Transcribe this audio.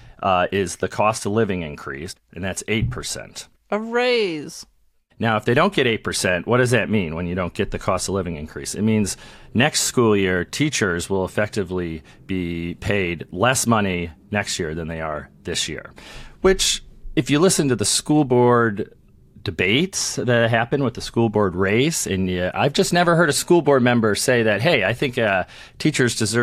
uh, is the cost of living increase, and that's 8%. A raise. Now, if they don't get 8%, what does that mean when you don't get the cost of living increase? It means next school year, teachers will effectively be paid less money next year than they are this year, which, if you listen to the school board debates that happen with the school board race, and uh, I've just never heard a school board member say that. Hey, I think uh, teachers deserve